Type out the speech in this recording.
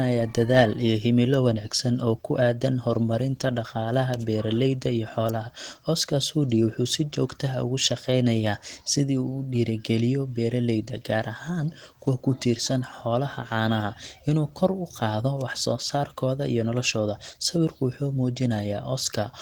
dadaal iyo himilo wanaagsan oo ku aaddan horumarinta dhaqaalaha beeraleyda iyo xoolaha. Oscar Sudi wuxuu si joogto ah uga shaqeynayaa sidii uu u dhiirrigeliyo beeraleyda, gaar ahaan kuwa ku tiirsan xoolaha caanaha, inuu kor u qaado wax soo saarkooda iyo noloshooda. Sawirku wuxuu muujinayaa Oscar